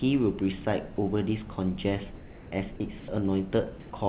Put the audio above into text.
he will preside over this congress as its anointed core